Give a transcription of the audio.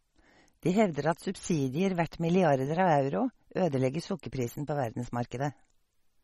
De hevder at subsidier verdt milliarder av euro ødelegger sukkerprisen på verdensmarkedet.